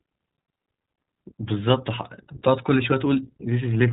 بالظبط ح- بتقعد كل شويه تقول this is